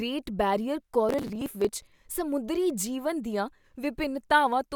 great barrier coral reef ਵਿੱਚ ਸਮੁੰਦਰੀ ਜੀਵਨ ਦੀਆਂ ਵਿਭਿੰਨਤਾਵਾਂ